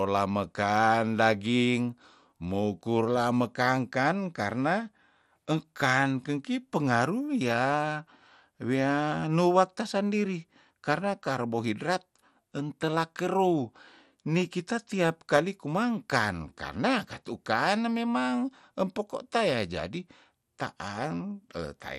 mekan daging mokurla mekang kan karna engkan keki pengaruh yah wea nuwak tasandiri karna karbohidrat entela kerou nikita tiap kali kumangkan karna katu kane memang empoko taea jadi taang e